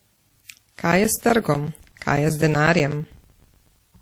Kaj je s trgom, kaj je z denarjem?